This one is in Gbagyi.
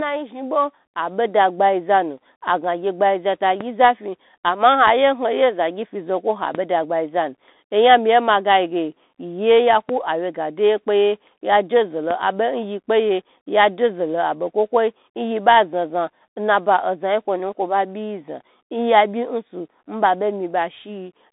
zhn bo abe da gbayzanu aga gye gbaiza ta gyi za fi nhayiye nhoye zagyi fibo hebe da gbaizanu oyan m ye ma gayi ge yaye yaku awyegadeye kpeye ya jeze lo abo yi kpayi yejezelo abo kwo kwo yi naba yi nazeya ba biyiza abyi nsu nba bomi ba shiyi